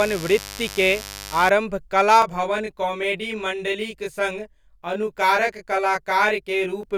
वृत्ति के आरम्भ कलाभवन कॉमेडी मंडलीक सङ्ग अनुकारक कलाकार के रूपमे